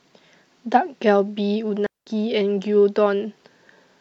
Dak Galbi Unagi and Gyudon